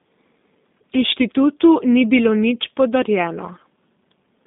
Inštitutu ni bilo nič podarjeno.